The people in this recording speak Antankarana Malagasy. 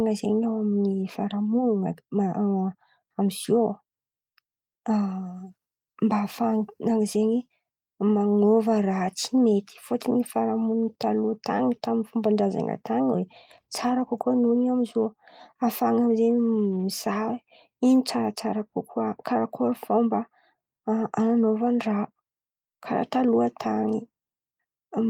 zen̈y eo amin̈'ny fiaraha-mon̈ina amin'izô mba hafahan̈a zen̈y man̈ôva raha tsy mety fôtony fiaraha-mon̈ina taloha tan̈y taminy fomban-drazan̈a tan̈y hoe tsara kokoa noho ny amiziô afahan̈a zen̈y mizan̈a ino tsara tsara kokoa karàkory fômba a- a- anôvan-draha karà taloha tan̈y